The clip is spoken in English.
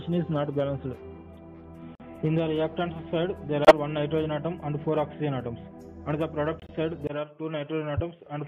is not balanced. In the reactant side, there are one nitrogen atom and four oxygen atoms. And the product side, there are two nitrogen atoms and